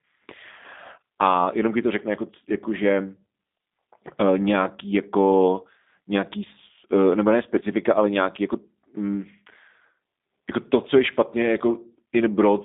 A jenom když to řekne, jako, jako že uh, nějaký jako nějaký, uh, nebo ne specifika, ale nějaký jako, mm, jako to, co je špatně, jako in broad